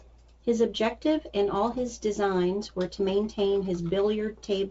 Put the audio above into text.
His objective in all his designs were to maintain his "billiard table"